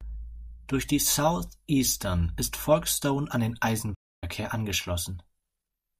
Durch die Southeastern ist Folkestone an den Eisenbahnverkehr angeschlossen.